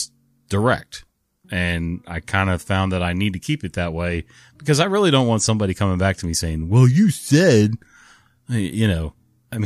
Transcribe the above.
direct and I kind of found that I need to keep it that way because I really don't want somebody coming back to me saying, "Well, you said," you know. I